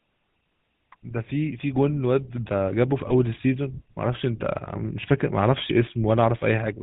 ده في في جون الواد ده جابه في اول السيزون ما اعرفش انت مش فاكر ما اعرفش اسمه ولا اعرف اي حاجه